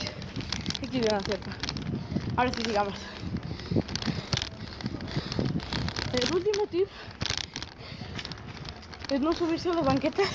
a cierta. Ahora sí sigamos. El último tip es no subirse a las banquetas